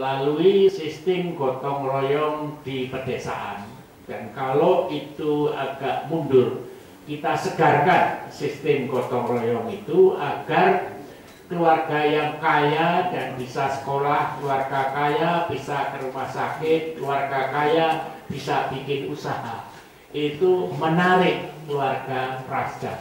melalui sistem gotong royong di pedesaan dan kalau itu agak mundur kita segarkan sistem gotong royong itu agar keluarga yang kaya dan bisa sekolah, keluarga kaya bisa ke rumah sakit, keluarga kaya bisa bikin usaha itu menarik keluarga Prasjatra.